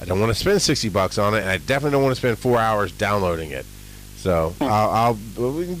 I don't want to spend sixty bucks on it, and I definitely don't want to spend four hours downloading it. So hmm. I'll, I'll